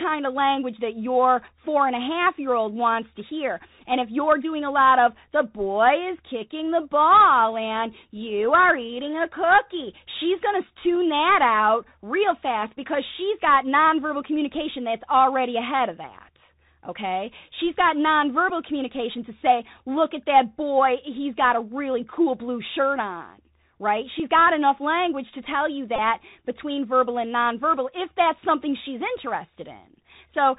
kind of language that your four and a half year old wants to hear. And if you're doing a lot of the boy is kicking the ball and you are eating a cookie. She's going to tune that out real fast because she's got nonverbal communication that's already ahead of that okay? She's got nonverbal communication to say, look at that boy, he's got a really cool blue shirt on, right? She's got enough language to tell you that between verbal and nonverbal if that's something she's interested in. So